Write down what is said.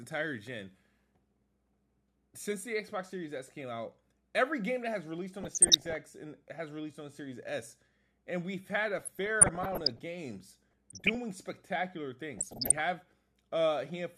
entire gen, since the Xbox Series X came out, every game that has released on the Series X and has released on the Series S, and we've had a fair amount of games doing spectacular things. We have a handful